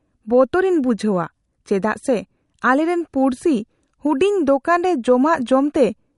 ᱵᱚᱛᱚᱨᱤᱧ ᱵᱩᱡᱷᱟᱹᱣᱟ ᱪᱮᱫᱟᱜ ᱥᱮ ᱟᱞᱮᱨᱮᱱ ᱯᱩᱲᱥᱤ ᱦᱩᱰᱤᱧ ᱫᱳᱠᱟᱱ ᱨᱮ ᱡᱚᱢᱟᱜ ᱡᱚᱢᱛᱮ